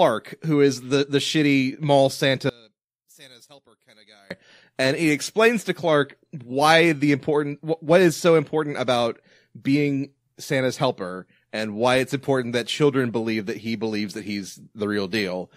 Clark, who is the the shitty mall Santa Santa's helper kind of guy, and he explains to Clark why the important what is so important about being Santa's helper and why it's important that children believe that he believes that he's the real deal.